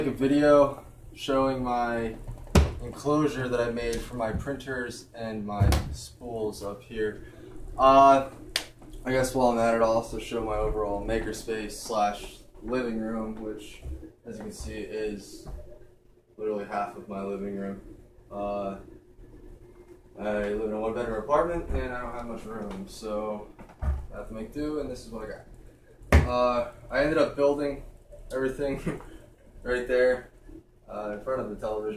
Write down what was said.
make a video showing my enclosure that I made for my printers and my spools up here. Uh, I guess while I'm at it, I'll also show my overall makerspace slash living room, which, as you can see, is literally half of my living room. Uh, I live in a one-bedroom apartment, and I don't have much room, so I have to make do, and this is what I got. Uh, I ended up building everything right there uh, in front of the television,